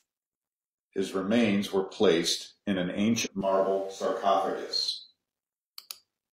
His remains were placed in an ancient marble sarcophagus.